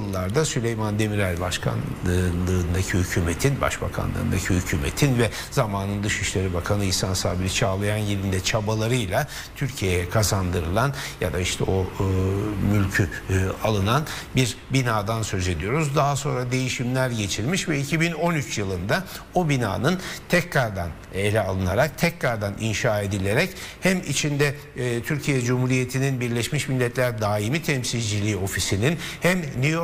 yıllarda Süleyman Demirel başkanlığındaki hükümetin, başbakanlığındaki hükümetin ve zamanın Dışişleri Bakanı İhsan Sabri Çağlayan yerinde çabalarıyla Türkiye'ye kazandırılan ya da işte o e, mülkü e, alınan bir binadan söz ediyoruz. Daha sonra değişimler geçirmiş ve 2013 yılında o binanın tekrardan ele alınarak, tekrardan inşa edilerek hem içinde e, Türk Türkiye Cumhuriyeti'nin Birleşmiş Milletler Daimi Temsilciliği Ofisi'nin hem New